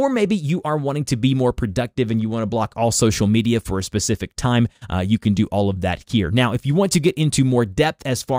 or maybe you are wanting to be more productive and you want to block all social media for a specific time, uh, you can do all of that here. Now, if you want to get into more depth as far